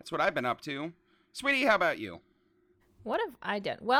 that's what I've been up to. Sweetie, how about you? What have I done? Well,